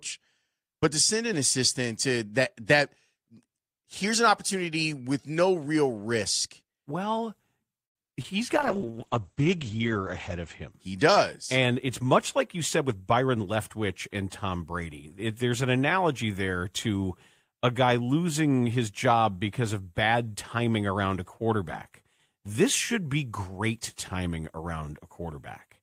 but to send an assistant to that that here's an opportunity with no real risk. Well, he's got a, a big year ahead of him. He does. And it's much like you said with Byron Leftwich and Tom Brady. It, there's an analogy there to a guy losing his job because of bad timing around a quarterback. This should be great timing around a quarterback.